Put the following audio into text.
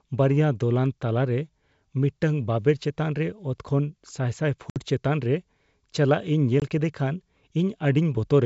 ᱵᱟᱨᱭᱟ ᱫᱚᱞᱟᱱ ᱛᱟᱞᱟᱨᱮ ᱢᱤᱫᱴᱟᱝ ᱵᱟᱵᱮᱨ ᱪᱮᱛᱟᱱ ᱨᱮ ᱚᱛ ᱠᱷᱚᱱ ᱥᱟᱭ ᱥᱟᱭ ᱯᱷᱩᱴ ᱪᱮᱛᱟᱱ ᱨᱮ ᱪᱟᱞᱟᱜ ᱤᱧ ᱧᱮᱞ ᱠᱮᱫᱮ ᱠᱷᱟᱱ ᱤᱧ ᱟᱹᱰᱤᱧ ᱵᱚᱛᱚᱨᱮᱱᱟ